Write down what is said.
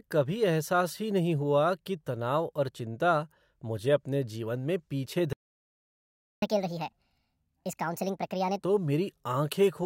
कभी एहसास ही नहीं हुआ कि तनाव और चिंता मुझे अपने जीवन में पीछे धकेल रही है। इस काउंसलिंग प्रक्रिया ने तो मेरी आँखें खोल